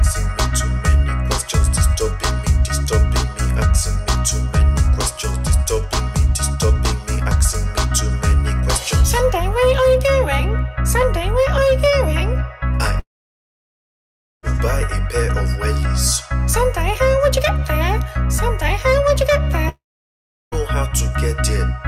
to buy a pair of wellies. Sunday, how would you get there? Sunday, how would you get there? know how to get there.